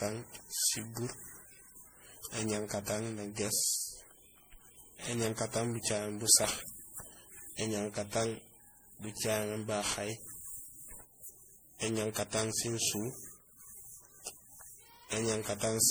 sibuur éñankatang négéés éñankatang bucaŋéén busa éñankatang bucéŋéén bahay éñankatang sin suu éñankatang